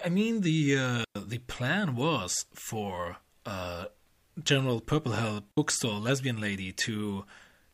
I mean the uh, the plan was for uh, General Purple Hell bookstore lesbian lady to